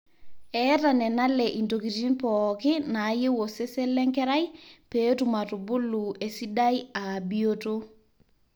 eeta nenale intokitin pooki naayieu osesen lenkerai pee etum atubulu esidai aa bioto